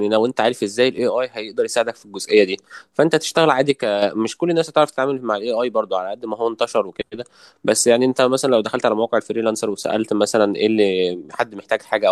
لو انت عارف ازاي الاي اي هيقدر يساعدك في الجزئيه دي فانت تشتغل عادي ك مش كل الناس هتعرف تتعامل مع الاي اي برضه على قد ما هو انتشر وكده بس يعني انت مثلا لو دخلت على موقع الفريلانسر وسألت مثلا ايه اللي حد محتاج حاجة